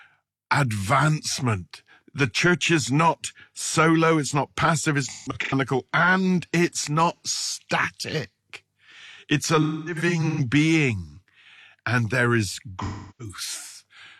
advancement. The church is not solo, it's not passive, it's not mechanical, and it's not static. It's a living being and there is growth.